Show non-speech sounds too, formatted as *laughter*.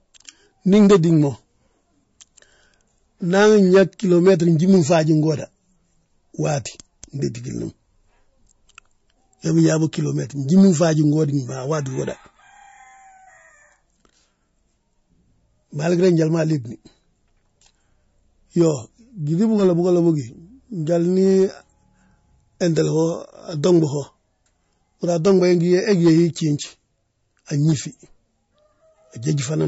Ndi gtéti mo, naaŋ nyaa gilometeri njimin faanjingooda waatí, gdéti gilli ma, wi ma binyaabo gilometer njimin faanjingooda a waatí uwoda, *noise* *unintelligible* njali ma alébni. Iyoo, gyíŧi bigolla bigolla bógi, njalni hetele ho atonɓu ho, húri yaa atonɓa he, he gí ye wii gjiinj, anyíŧi, ajéj fana